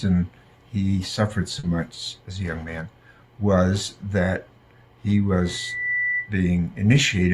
he suffered so much as a young man was that he was being initiated